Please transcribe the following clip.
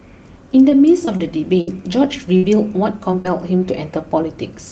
in the midst of the debate George revealed what compelled him to enter politics